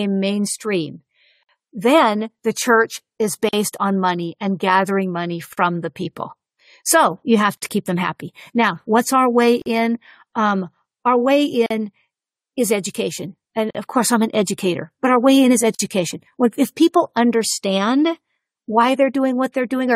mainstream, then the church is based on money and gathering money from the people. So you have to keep them happy. Now, what's our way in? Um, our way in is education. And of course, I'm an educator, but our way in is education. if people understand why they're doing what they're doing, or